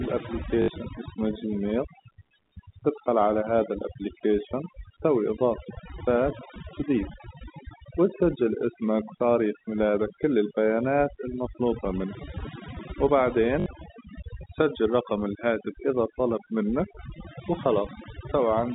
للأبلكيشن اسمه جيميل، تدخل على هذا الأبلكيشن تسوي اظافة حساب جديد، وتسجل اسمك وتاريخ ميلادك كل البيانات المطلوبة منك، وبعدين تسجل رقم الهاتف إذا طلب منك، وخلاص استوى عندك